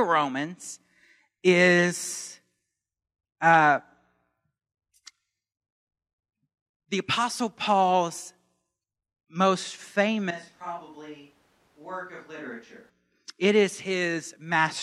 of Romans is uh, the Apostle Paul's most famous, probably, work of literature. It is his